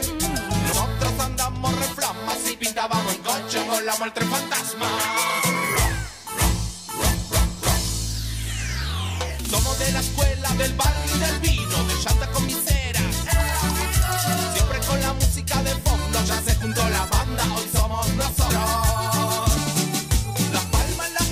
Nosotros andamos reflamas y pintábamos en coche, Con la muerte fantasma. Somos de la escuela del bar y del vino